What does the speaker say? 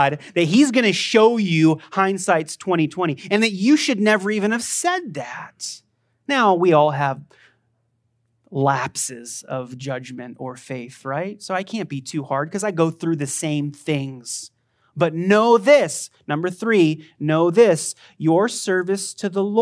that He's going to show you hindsight's 2020 and that you should never even have said that. Now, we all have lapses of judgment or faith, right? So I can't be too hard because I go through the same things. But know this number three, know this your service to the